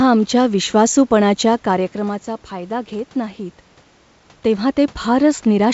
आमच्या विश्वासूपणाच्या कार्यक्रमाचा फायदा घेत नाहीत तेव्हा ते फारच